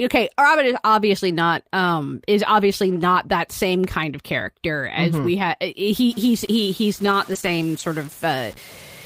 Okay, Robin is obviously not um is obviously not that same kind of character as mm-hmm. we had. Uh, he he's he he's not the same sort of. Uh, he